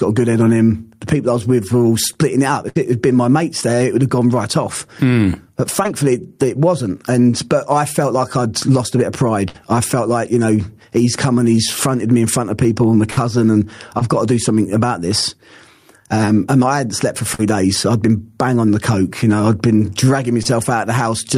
got a good head on him the people I was with were all splitting it up. If it had been my mates there, it would have gone right off. Mm. But thankfully, it wasn't. And but I felt like I'd lost a bit of pride. I felt like you know he's come and he's fronted me in front of people and my cousin, and I've got to do something about this. Um, and I hadn't slept for three days. I'd been bang on the coke, you know. I'd been dragging myself out of the house just